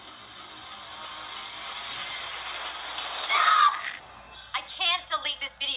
I can't delete this video.